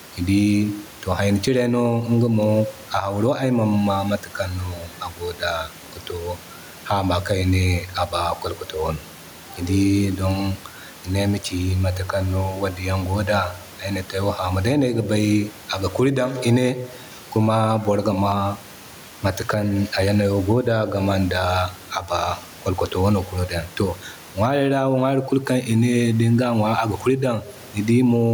Ni dii to hayni kira mo a hauro ay man bay matakan no a gode ki to haama kan ine aba kwalkwato wo no. Ni dii don ine ayma ci mata kan no wodiyaŋ yanayo go da ay ne to ay wo haamo day no aga bay iga ne aga kuri dan. Ine kuma boro ga ma mata kaŋ a yanayo go da game da a ba kwalkwato wo no. To ŋwarey ra wo ŋwari kul kan ine aga kuri dan ni dii mo